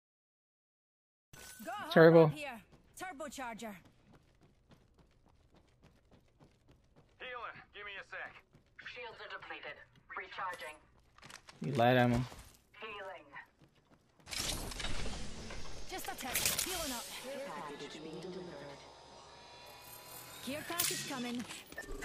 Go Turbo. Right here. Turbocharger. Healing. Give me a sec. Shields are depleted. Recharging. You light ammo. Healing. Just a test. Healing up. Care package being coming.